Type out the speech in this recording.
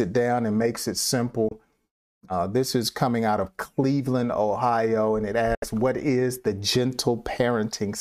it down and makes it simple. Uh, this is coming out of Cleveland, Ohio, and it asks What is the gentle parenting